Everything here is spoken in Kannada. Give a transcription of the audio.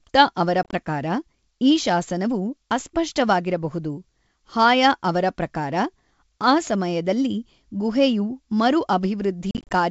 ಗುಪ್ತ ಅವರ ಪ್ರಕಾರ, ಈ ಶಾಸನವು ಅಸ್ಪಷ್ಟವಾಗಿರಬಹುದು ಹಾಯ ಅವರ ಪ್ರಕಾರ, ಆ ಸಮಯದಲ್ಲಿ ಗುಹೆಯು ಮರು-ಅಭಿವೃದ್ಧಿ